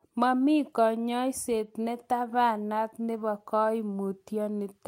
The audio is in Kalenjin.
Momi konyoiset netapanat nebo koimutioniton.